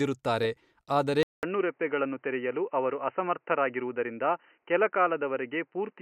ಹೊಂದಿರುತ್ತಾರೆ, ಆದರೆ ಕಣ್ಣುರೆಪ್ಪೆಗಳನ್ನು ತೆರೆಯಲು ಅವರು ಅಸಮರ್ಥರಾಗಿರುವುದರಿಂದ ಕೆಲಕಾಲದವರೆಗೆ